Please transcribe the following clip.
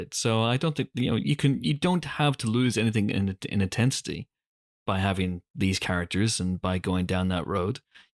it. So I don't think you know you can you don't have to lose anything in in intensity by having these characters and by going down that road.